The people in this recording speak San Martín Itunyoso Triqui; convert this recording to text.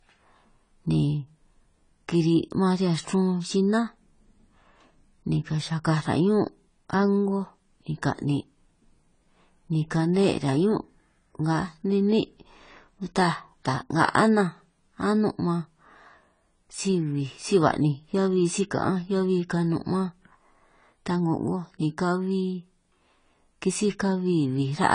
ni kiri' man riñan chrun xinánj ni kacahakaj ra' ñún' a'ngo ni ka'nin', ni kane' ra' ñún' ngaaj ní' uta taj ta'nga ananj anun' man, si bij si ba'ninj hiabi si ka'anj heabi kanun' man, ta ko'ngoj ni kabi kisíj kabi bij ra'a